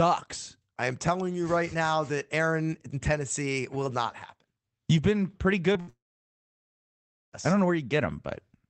sucks. I am telling you right now that Aaron in Tennessee will not happen. You've been pretty good with Yes. I don't know where you get them, but